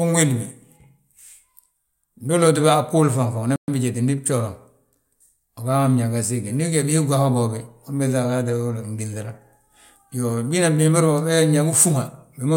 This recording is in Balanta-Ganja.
unwéli bi, ndu uloti bi han bguul fan fan unan bi jéti ndi bjoolo mo. Ugaa bñaa aga siigi, ndu ugaa bi gwaha goo ge unbiiŧa agaa yoorri ginŧila. Iyoo, bina blimbir bo, be bñegi bfúŋa, bi ma